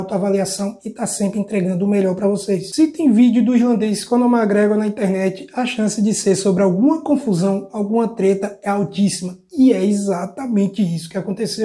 autoavaliação e estar tá sempre entregando o melhor para vocês. Se tem vídeo do irlandês Conor McGregor na internet, a chance de ser sobre alguma confusão, alguma treta é altíssima. E é exatamente isso que aconteceu.